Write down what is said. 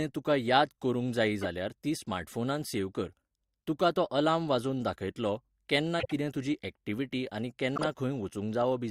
तुका याद करूंक जायी जाल्यार ती स्मार्टफोनांत सेव कर. तुका तो अलार्म वाजोवन दाखयतलो, केन्ना कितें तुजी ऍक्टीवीटी आनी केन्ना खंय वचूंक जावो बी